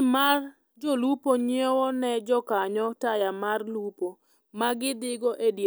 mar jolupo nyiewone jokanyo taya mar lupo ma gidhigo e dier